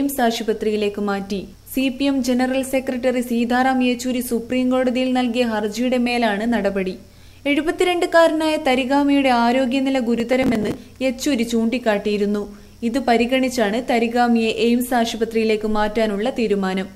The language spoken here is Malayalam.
എയിംസ് ആശുപത്രിയിലേക്ക് മാറ്റി C P M general secretary Sitaram Yechury സുപ്രീംകോടതിയിൽ നൽകിയ ഹർജിയുടെ മേലാണ് നടപടി എഴുപത്തിരണ്ടുകാരനായ തരിഗാമിയുടെ ആരോഗ്യനില ഗുരുതരമെന്ന് യെച്ചൂരി ചൂണ്ടിക്കാട്ടിയിരുന്നു ഇത് പരിഗണിച്ചാണ് തരിഗാമിയെ എയിംസ് ആശുപത്രിയിലേക്ക് മാറ്റാനുള്ള തീരുമാനം